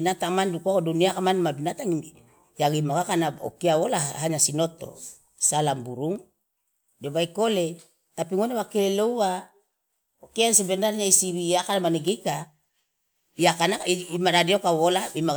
binatang man duniaka man ma binatang yang imagakana okia wola hanya sinoto salamburung de baikole tapi ngone wa kelelo uwa okia sebenarnya isi akana manege ika iakanaka imadadi oka wola